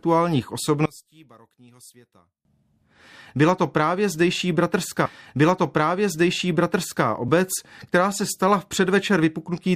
intelektuálních osobností barokního světa. Byla to právě zdejší bratrská obec, která se stala v předvečer vypuknutí